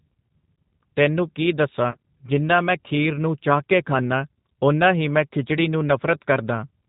ਤੈਨੂੰ ਕੀ ਦੱਸਾਂ ਜਿੰਨਾ ਮੈਂ ਖੀਰ ਨੂੰ ਚਾਹਕੇ ਖਾਨਾਂ, ਓਨਾ ਹੀ ਮੈਂ ਖਿਚੜੀ ਨੂੰ ਨਫ਼ਰਤ ਕਰਦਾਂ.